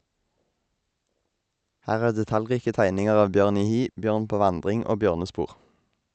Her er detaljrike tegninger av bjørn i hi, bjørn på vandring og bjørnespor.